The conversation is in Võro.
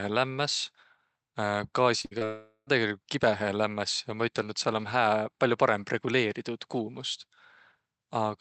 lämmäs. Gaasiga tegeligult kibõhõhe lämmäs ja maq ütelnüq, et sääl om hää, pall'o parõmb reguleeriq tuud kuumust. Aga,